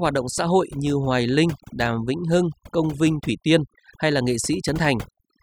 hoạt động xã hội như Hoài Linh, Đàm Vĩnh Hưng, Công Vinh Thủy Tiên hay là nghệ sĩ Trấn Thành.